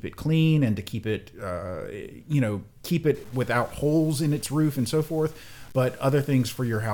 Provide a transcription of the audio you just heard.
it clean and to keep it, uh, you know, keep it without holes in its roof and so forth. But other things for your